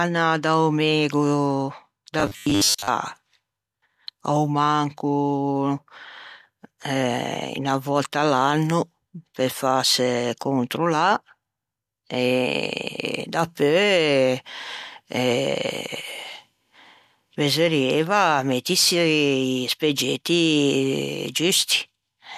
anâ da-o mego da vista a-o manco eh unna vòtta l'anno pe fâse controllâ e dapeu eh besorrieiva mettise i speggetti giusti.